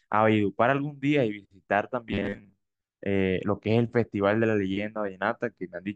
a Valledupar algún día y visitar también eh, lo que es el Festival de la Leyenda Vallenata, que me han dicho